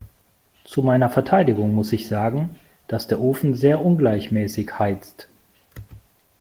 Zu meiner Verteidigung muss ich sagen, dass der Ofen sehr ungleichmäßig heizt.